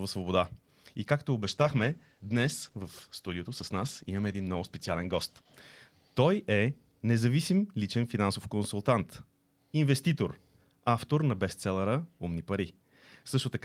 свобода. И както обещахме, днес в студиото с нас имаме един много специален гост. Той е независим личен финансов консултант, инвеститор, автор на бестселера Умни пари – също така